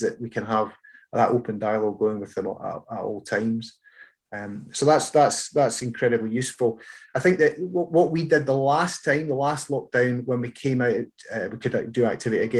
that we can have that open dialogue going with them at, at all times. Um, so that's that's that's incredibly useful. I think that w- what we did the last time, the last lockdown, when we came out, uh, we could do activity again.